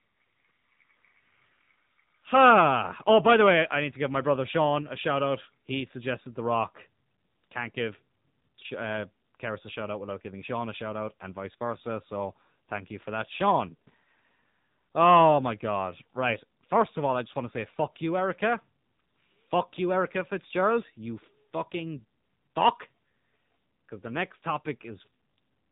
Ha! Oh, by the way, I need to give my brother Sean a shout out. He suggested The Rock. Can't give uh, Karis a shout out without giving Sean a shout out, and vice versa. So thank you for that, Sean. Oh my god. Right. First of all, I just want to say fuck you, Erica. Fuck you, Erica Fitzgerald. You fucking fuck. Because the next topic is